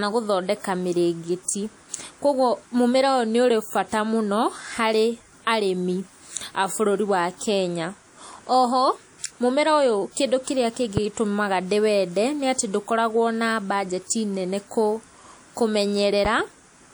gũthondeka mĩrĩngĩti, koguo mũmera ũyũ nĩ ũrĩ bata mũno harĩ arĩmi a bũrũri wa Kenya. O ho, mũmera ũyũ kĩndũ kĩrĩa kĩngĩ gĩtũmaga ndĩwende, nĩ atĩ ndũkoragwo na mbanjeti nene kũmenyerera,